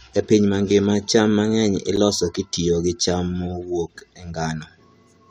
E piny mangima, cham mang'eny iloso kitiyo gi cham mowuok e ngano.